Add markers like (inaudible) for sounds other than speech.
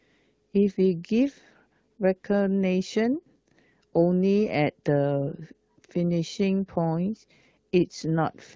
if we give recognition only at the (hesitation) finishing point it's not